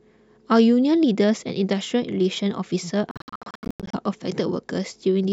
our union leaders and industrial relations officers are on hand to help affected workers during